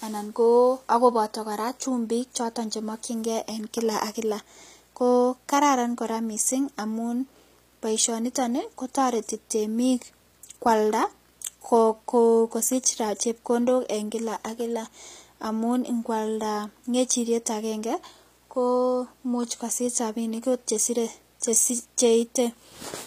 anan ko akoboto koraa chumbik choton chemokyingee en kila ak kila ko Kararan koraa missing' amun boisioniton kotoreti temik kwalda kosich raa chepkondok en kila ak kila amu inkwalda ngechiriet agenge kosich rabinik oot cheite